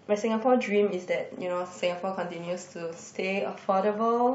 my Singapore dream is that you know Singapore continues to stay affordable